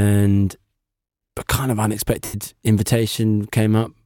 And a kind of unexpected invitation came up.